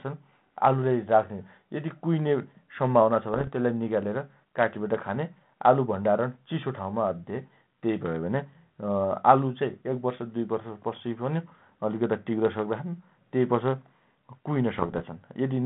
छन् । आलुलाई राख्ताइ यदि कुइने सम्भावना छ भने तेल्लाइ निकालेर काटिबट खाने । आलु भण्डारण चिसो ठाउँमा अद्दे । तेइ भए भने अँ आलु चाइ एक वर्ष दुइ वर्ष पछि पन अलिकता टिप्द सक्ता छन् । तेइपछा कुइन सक्दा छन् । यदि